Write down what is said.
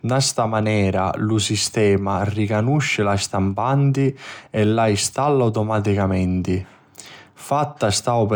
nta sta manera lu sistema ricanusci la stampanti e la installa automaticamenti. Fatta sta